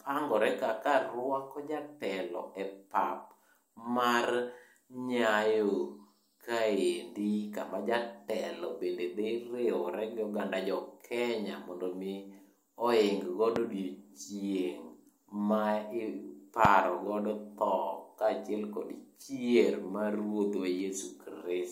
pangore ka karwako jatelo e pap mar Nyayo kaendi kama jatelo bende dhi riwire gi joiny Kenya mondo mi oing godo odiochieng' ma iparogodo tho kaachiel kod chier mar Ruodhwa Yesu Kristo.